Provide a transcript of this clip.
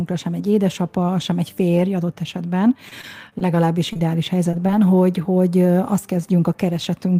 sem egy édesapa, sem egy férj adott esetben, legalábbis ideális helyzetben, hogy, hogy azt kezdjünk a keresetünkkel,